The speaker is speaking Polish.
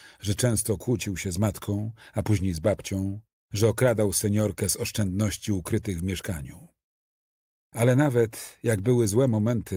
że często kłócił się z matką, a później z babcią, że okradał seniorkę z oszczędności ukrytych w mieszkaniu. Ale nawet jak były złe momenty,